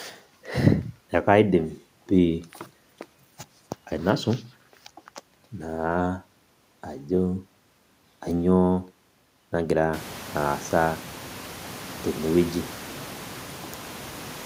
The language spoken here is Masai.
Ekaidim pi ainasu naa ajo kanyioo nagira aasa tenewueji.